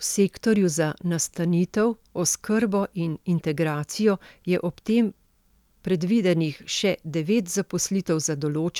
V sektorju za nastanitev, oskrbo in integracijo je ob tem predvidenih še devet zaposlitev za določen